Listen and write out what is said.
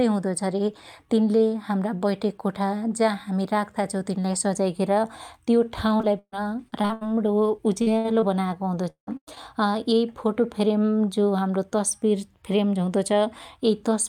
हुदो छ रे तिनले हाम्रा बैठेक कोठा जा हामि राख्ता छु तिन्लाई सजाईखेर त्यो ठाँउलाई पन राम्णो उज्यालो बनाको हुदो । यै फोटो फ्रेम जो हाम्रो तष्बिर फ्रेमज हुदो छ यै तष्बिर